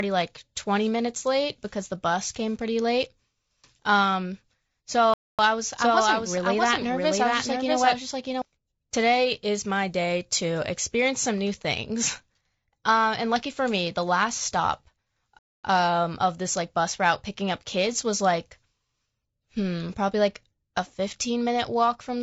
like 20 minutes late because the bus came pretty late. Um, so I was I wasn't really that nervous. I was just like, you know what? Today is my day to experience some new things. Uh, and lucky for me, the last stop um, of this like bus route picking up kids was like hmm, probably like a 15 minute walk from